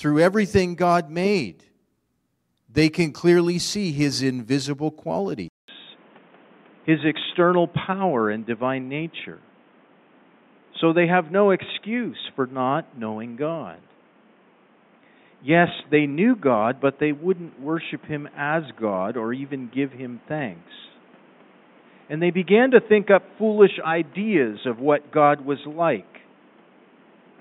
through everything God made, they can clearly see his invisible qualities, his external power and divine nature. So they have no excuse for not knowing God. Yes, they knew God, but they wouldn't worship him as God or even give him thanks. And they began to think up foolish ideas of what God was like